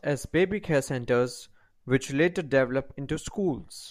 as babycare centres, which later develop into schools.